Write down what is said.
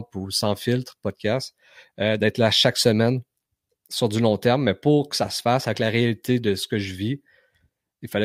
ou Sans Filtre podcast, euh, d'être là chaque semaine sur du long terme, mais pour que ça se fasse avec la réalité de ce que je vis, il fallait